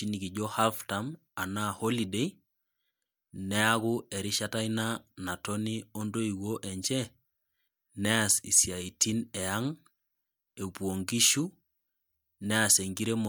nekijo half term, anaa holy day, neaku erishata ina natoni o intoiwuo enche, neas isiaitin e ang', epuo inkishu, neas enkiremore